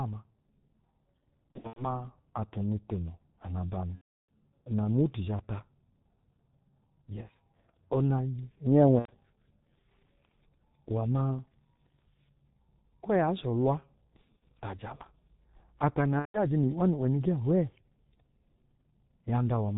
ama iwɛ maa atwa no tono anan banɛ. Una umotu zha ta. Yes. Unaa, i nyɛƞwɛ, iwɛ maa kwo yaa shɛ ulwa ta jala. Akana zhajɛ ni ‘wɛni ‘wɛni gɛ hwɛɛ, ya iwɛ